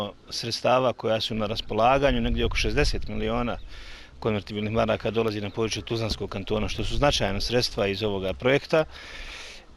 sredstava koja su na raspolaganju, negdje oko 60 miliona konvertibilnih maraka dolazi na područje Tuzlanskog kantona, što su značajne sredstva iz ovoga projekta.